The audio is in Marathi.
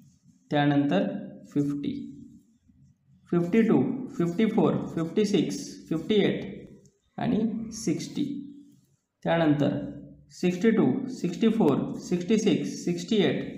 त्यानंतर fifty fifty two fifty four fifty six fifty eight आणि सिक्स्टी त्यानंतर sixty two sixty four sixty six sixty eight